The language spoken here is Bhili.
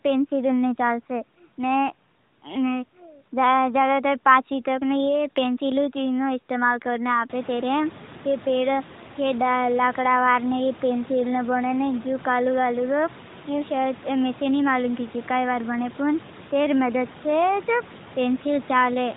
पेंसिल ने चलसे। न ज्यादातर पांच तक नहीं। ये पेंसिल इस्तेमाल करना फिर ये पेड ये लकड़ा वार्न ये पेंसिल बोले नही। जो काल काल दो क्यों। शायद मुझ नही मालूम कि क्यो काई बार बन फन तेरी मदद से पेंसिल चाले।